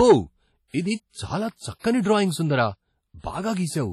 ఇది చాలా చక్కని డ్రాయింగ్ సుందరా! బాగా గీసావు.